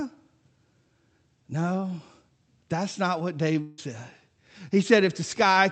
no that's not what David said. He said, if the sky